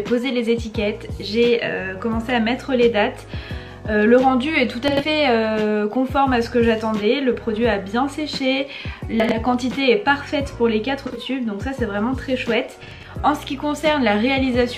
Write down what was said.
posé les étiquettes, j'ai euh, commencé à mettre les dates. Euh, le rendu est tout à fait euh, conforme à ce que j'attendais, le produit a bien séché, la quantité est parfaite pour les 4 tubes, donc ça c'est vraiment très chouette. En ce qui concerne la réalisation,